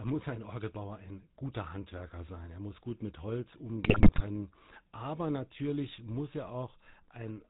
muss ein Orgelbauer ein guter Handwerker sein. Er muss gut mit Holz umgehen können, aber natürlich muss er auch ein